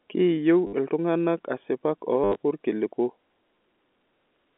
Kiiyieu iltunganak asipak ooku ilkiliku.